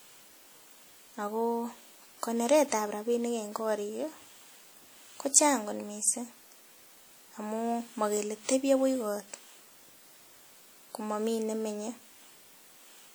Akoo konoretab rabinik en korik kii kochang kot missing amun mokele tebie buch kot komomii nemenye,